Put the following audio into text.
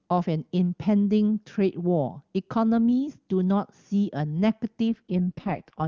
of an impending trade war economist do not see a negative impact